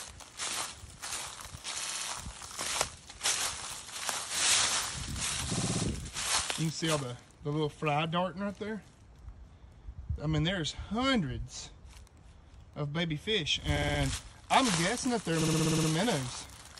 You see all the, the little fly darting right there? I mean, there's hundreds of baby fish. And I'm guessing that they're minnows.